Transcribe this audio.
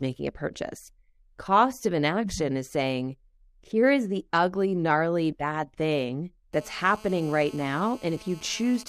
making a purchase cost of inaction is saying, here is the ugly, gnarly, bad thing that's happening right now. And if you choose